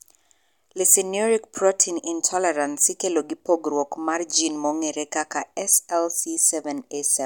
Lysinuric protein intolerance ikelo gi pogruok mar gin mong'ere kaka SLC7A7.